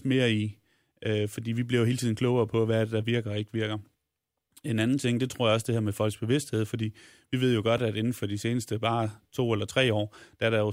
mere i, øh, fordi vi bliver jo hele tiden klogere på, hvad der virker og ikke virker. En anden ting, det tror jeg også det her med folks bevidsthed, fordi vi ved jo godt, at inden for de seneste bare to eller tre år, der er der jo